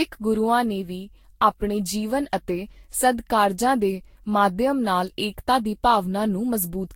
ਗੁਰੂਆਂ ਨੇ ਵੀ ਆਪਣੇ ਜੀਵਨ ਅਤੇ ਸਦਕਾਰਜਾਂ ਦੇ ਮਾਧਿਅਮ ਨਾਲ ਏਕਤਾ ਦੀ ਭਾਵਨਾ ਨੂੰ ਮਜ਼ਬੂਤ